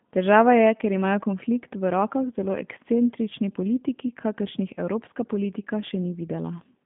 Težava je, ker imajo konflikt v rokah zelo ekscentrični politiki, kakršnih evropska politika še ni videla.